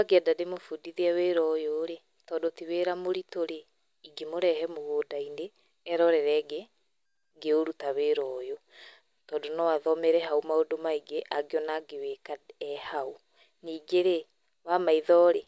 angĩenda ndĩmũbundithie wĩra ũyũ rĩ, tondũ ti wĩra mũritũ rĩ, ingĩmũrehe mũngũnda-inĩ, erorere ngĩũruta wĩra ũyũ, tondũ no athomere hau maũndũ maingĩ angiona ngĩwĩka arĩ hau. Ningĩ rĩ wa maitho rĩ,